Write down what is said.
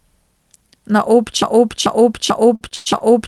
Na občini